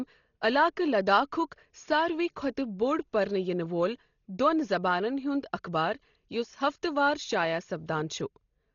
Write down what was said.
علاقہٕ لداخک ساروٕے کھۄتہٕ بوٚڑ پرنہٕ ینہٕ وۄل دوٚن زبانَن ہُنٛد اخبار یُس ہفتَہٕ وار شائع سپدان چھٗ ۔